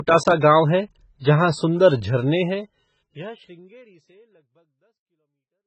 सा गाँव है, जहाँ सुंदर झरने हैं, यह श्रृँगेरी से लगभग दस किलोमीटर